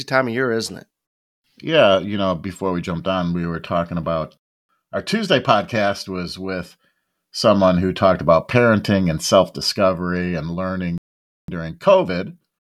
time of year, isn't it? yeah, you know, before we jumped on, we were talking about our Tuesday podcast was with someone who talked about parenting and self discovery and learning during COVID.